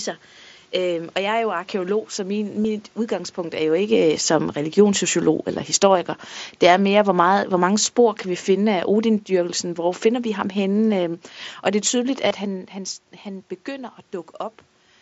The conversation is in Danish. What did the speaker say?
sig. Øh, og jeg er jo arkeolog, så min, mit udgangspunkt er jo ikke øh, som religionssociolog eller historiker. Det er mere, hvor, meget, hvor mange spor kan vi finde af Odin-dyrkelsen? Hvor finder vi ham henne? Øh, og det er tydeligt, at han, han, han begynder at dukke op